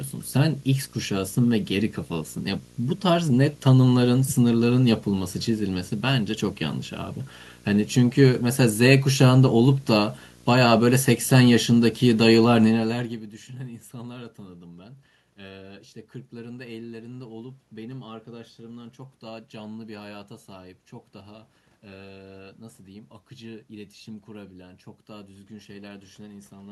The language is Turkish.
Sen X kuşağısın ve geri kafalısın. Ya bu tarz net tanımların, sınırların yapılması, çizilmesi bence çok yanlış abi. Hani çünkü mesela Z kuşağında olup da bayağı böyle 80 yaşındaki dayılar, nineler gibi düşünen insanlarla tanıdım ben. Ee, işte kırklarında 50'lerinde olup benim arkadaşlarımdan çok daha canlı bir hayata sahip, çok daha e, nasıl diyeyim akıcı iletişim kurabilen, çok daha düzgün şeyler düşünen insanlar